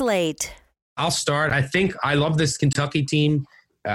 slate. I'll start. I think I love this Kentucky team. I